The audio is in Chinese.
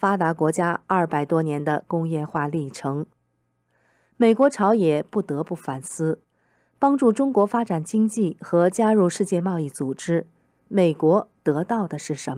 发达国家二百多年的工业化历程。美国朝野不得不反思：帮助中国发展经济和加入世界贸易组织，美国得到的是什